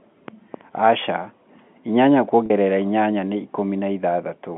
aca, inyanya kwongerera inyanya nĩ ikũmi na iththatũ